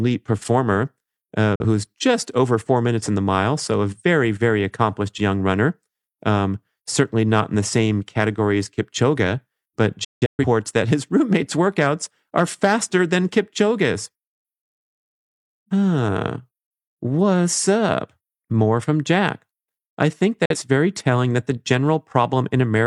elite performer, uh, who's just over four minutes in the mile. So a very, very accomplished young runner. Um, certainly not in the same category as Kipchoge, but Jack reports that his roommate's workouts are faster than Kipchoge's. Huh. What's up? More from Jack. I think that's very telling that the general problem in